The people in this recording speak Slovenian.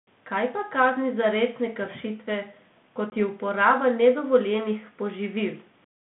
Kaj pa kazni za resne kršitve, kot je uporaba nedovoljenih poživil?